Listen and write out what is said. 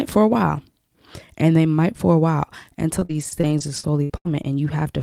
for a while. And they might for a while until these things slowly plummet and you have to